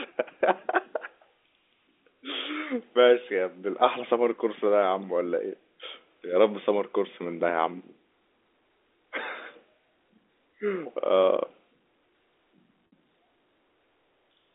ماشي يا ابن الاحلى سمر كورس ده يا عم ولا ايه يا رب سمر كورس من ده يا عم